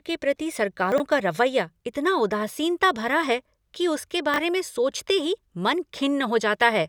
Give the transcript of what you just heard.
के प्रति सरकारों का रवैया इतना उदासीनता भरा है कि उसके बारे में सोचते ही मन खिन्न हो जाता है।